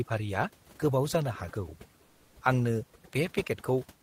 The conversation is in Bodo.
डिलिभारिया गोबाव जानो हागौ, आंनो बे पेकेटखौ